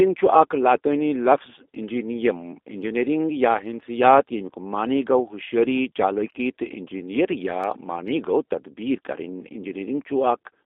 چھُ اکٛھ لاَطأنِی لفٕظ اِنجِیٚنِیَم اِنٛجیٖنٔرنٛگ یا ہندسیات یَمُیوٛک مَعنٰی گوٛۄ ہُوشٚیأرِی چَالأکِی تہٕ اِنجِیٚنِیرِیَا مَعنٰی گوٚو تَدٕبیٖر کَرٕنٚی اِنٛجیٖنٔرنٛگ چھُ اَکھ